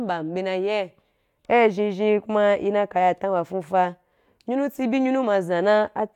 mba bye na yai aí zhenzhen kuma i na kaya atan wa fuufa nyunu tsibi nyunu ma zan na